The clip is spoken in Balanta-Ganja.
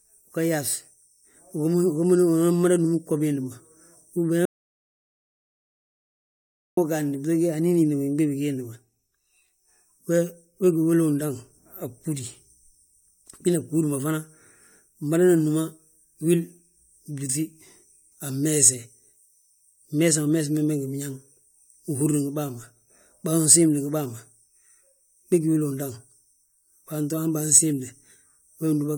uga yaaŧ inan mada númi bgo biindi ma. Uben ma ugaadni, anín hiindi ma ngi gbii bigiindi ma. We we gí wili undaŋ a bgúudi, bina bgúudi ma fana, bmadana núma wil, blúŧi a mmeese, mmeese ma umeesim be ngi biñaŋ. Uhúri ngi bàa ma, baa ma siimli ngi bàa ma, we gí wili undaŋ. Baanto han baansiimde, we undúba